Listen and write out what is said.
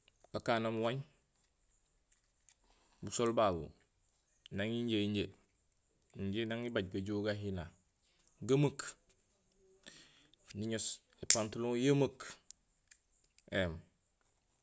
wan ja uguun mé, urokmé nufuuk woomé éfaguur, gaŋeputung, nélebeen sen émunguur, woomé upuu woomé wo njo urook nufuut éém